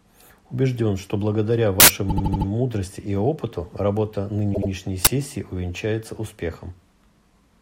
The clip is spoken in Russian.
Убежден, что благодаря Вашим мудрости и опыту работа нынешней сессии увенчается успехом.